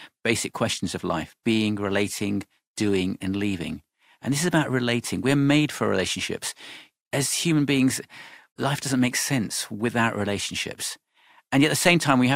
basic questions of life being, relating, doing, and leaving. And this is about relating. We're made for relationships. As human beings, life doesn't make sense without relationships. And yet, at the same time, we have